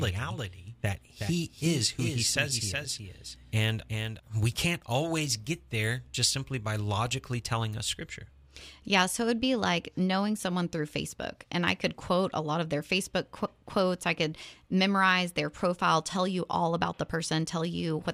reality that he is who he says he is and we can't always get there just simply by logically telling us scripture yeah, so it would be like knowing someone through Facebook, and I could quote a lot of their Facebook qu- quotes. I could memorize their profile, tell you all about the person, tell you what